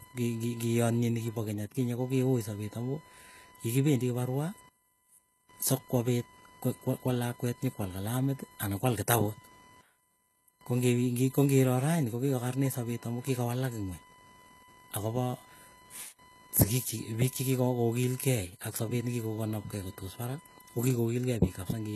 ngiyanyee nikipokeny atkinye kokiui sapet amuu kikipendi kiparua sokwapit kwa lakwet, nyikwal kalamit anan kwal kitaput. Ko ngiroo raini ko kikokaranit sapet, amu kikowalak ingeny. Akopo sigik chi piik chikikokokil gei ak sapet nekikokanapkei kotogos parak kokikokilgei piik, kapsa